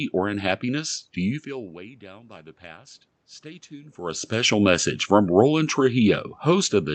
or unhappiness? Do you feel weighed down by the past? Stay tuned for a special message from Roland Trujillo, host of the